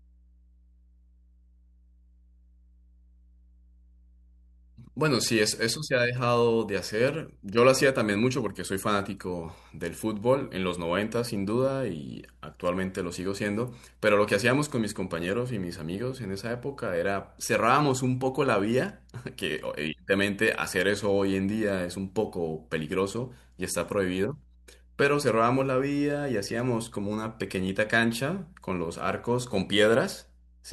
Bueno, sí, es- eso se ha dejado de hacer. Yo lo hacía también mucho porque soy fanático del fútbol en los 90, sin duda, y actualmente lo sigo siendo. Pero lo que hacíamos con mis compañeros y mis amigos en esa época era cerrábamos un poco la vía, que evidentemente hacer eso hoy en día es un poco peligroso y está prohibido. Pero cerrábamos la vía y hacíamos como una pequeñita cancha con los arcos, con piedras,